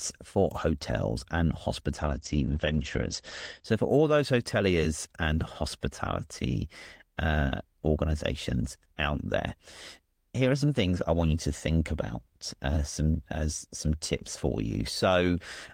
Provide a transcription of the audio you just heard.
for hotels and hospitality venturers. So, for all those hoteliers and hospitality uh, organizations out there, here are some things I want you to think about. Uh, some as some tips for you. So,